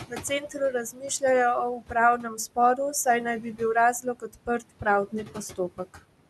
V centru razmišljajo o upravnem sporu, saj naj bi bil razlog odprt pravdni postopek.